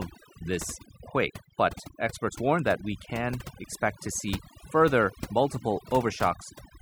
this quake, but experts warn that we can expect to see further multiple overshocks